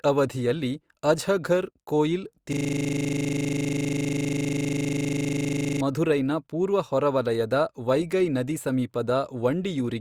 ಅವಧಿಯಲ್ಲಿ ಅಜ್ಹಘರ್ ಕೋಯಿಲ್ ಮಧುರೈನ ಪೂರ್ವ ಹೊರವಲಯದ ವೈಗೈ ನದಿ ಸಮೀಪದ ವಂಡಿಯೂರಿಗೆ